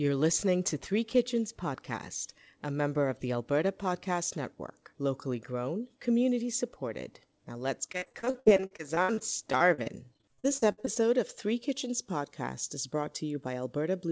You're listening to Three Kitchens Podcast, a member of the Alberta Podcast Network, locally grown, community supported. Now let's get cooking because I'm starving. This episode of Three Kitchens Podcast is brought to you by Alberta Blue